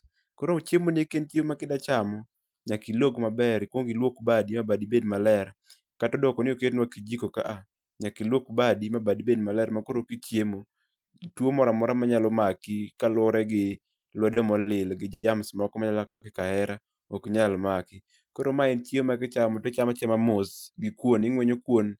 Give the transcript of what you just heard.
Koro chiemo ni en chiemo ma ka idwa chamo nyaka ilog maber, ikuong iluok badi ma badi bed maler kata odoko ni oketnwa kijiko kaa, nyaka iluok badi ma badi bed maler ma koro ka ichiemo, tuo moro amora ma nyalo maki kaluore gi lwedo molil gi germs moko machalo kaka kahera ok nyal maki. Koro ma en chiemo ma ka ichamo tichame achama mos gi kuon, ing'wenyo kuon